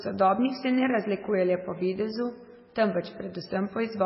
sodobnih se ne razlikujejo le po videzu, temveč predvsem po